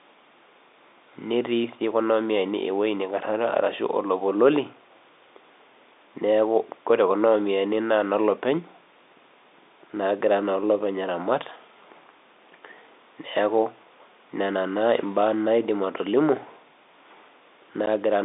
netii sii kuna omiani ewueji naikarara ana oloipololi. Neeku ore kuna omiani naa loopeny' nagira naa loopeny' aramaat. Neeku nena naa ebaya naidiim atodilimu nagira